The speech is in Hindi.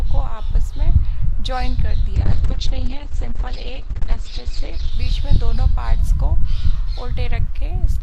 को आपस में जॉइन कर दिया है कुछ नहीं है सिंपल एक स्टिच से बीच में दोनों पार्ट्स को उल्टे रख के